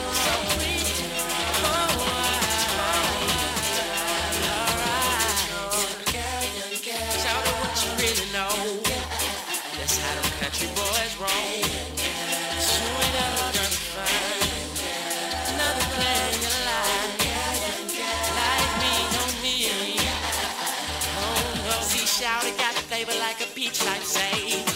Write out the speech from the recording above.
know. That's how them country boys roll. You ain't ever gonna find another plan your life. Like me, no me. Oh no, see, shout it got flavor like a peach like say.